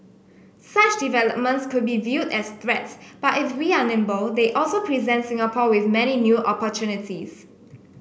such developments could be viewed as threats but if we are nimble they also present Singapore with many new opportunities